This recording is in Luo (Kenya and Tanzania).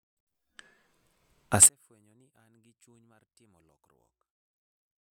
Asefwenyo ni an gi chuny mar timo lokruok.